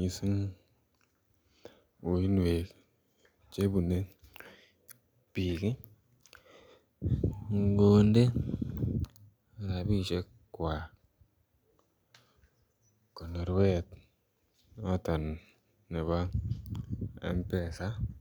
missing uinweek che bunei biik ingondee rapisheek kwaak konorweet notoon nebo mpesa